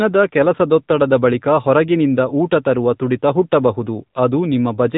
ದಿನದ ಕೆಲಸದೊತ್ತಡದ ಬಳಿಕ ಹೊರಗಿನಿಂದ ಊಟ ತರುವ ತುಡಿತ ಹುಟ್ಟಬಹುದು, ಅದು ನಿಮ್ಮ